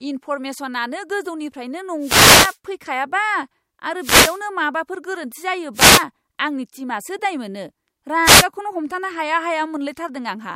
इनफ'रमेसनआनो गोजौनिफ्रायनो नंगौआ फैखायाबा आरो बेयावनो माबाफोर गोरोन्थि जायोबा आंनि टिमआसो दायमोनो, रागाखौनो हमथानो हाया हाया मोनलायथारदों आंहा।